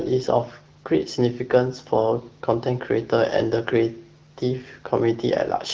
is of great significance for a content creator and the creative community at large